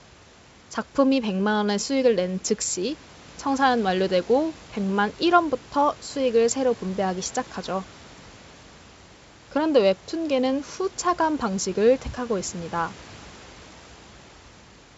작품이 100만원의 수익을 낸 즉시 청산 완료되고 100만 1원부터 수익을 새로 분배하기 시작하죠. 그런데 웹툰계는 후차감 방식을 택하고 있습니다.